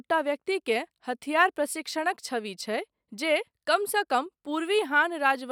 दूटा व्यक्तिकेँ हथियार प्रशिक्षणक छवि छै जे कमसँ कम पूर्वी हान